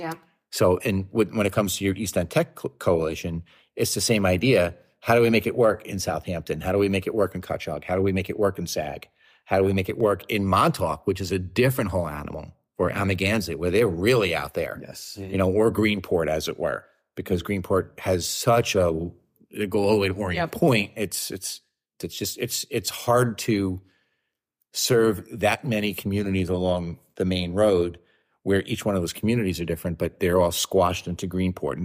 Yeah. So and when it comes to your East End Tech Coalition, it's the same idea. How do we make it work in Southampton? How do we make it work in Cutchogue? How do we make it work in SAG? How do we make it work in Montauk, which is a different whole animal? or Amagansett, where they're really out there. Yes. Mm-hmm. You know, or Greenport, as it were, because Greenport has such a globally oriented point. It's it's it's just it's it's hard to serve that many communities along the main road where each one of those communities are different, but they're all squashed into Greenport and